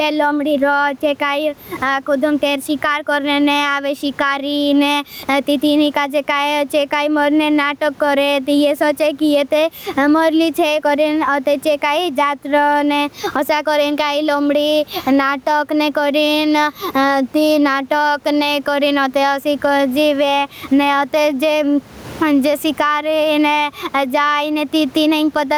जे लोम्डी रो चे काई कुदं तेर शिकार करने आवे। शिकारी ने ती तीनी का जे काई चे काई मरने नाठक करे। ती ये सोचे की ये ते मरली चे करेन। अते चे काई जातर ने असा करेन काई लोम्डी नाठकने करेन। ती नाठकने करेन अते असी को जीवे ने अते। जे जे शिकारी ने जाईने ती तीनें पता